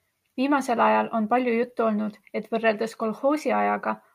Viimasel ajal on palju juttu olnud, et võrreldes kolhoosiajaga